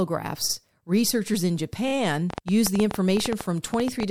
allografts. Researchers in Japan used the information from 23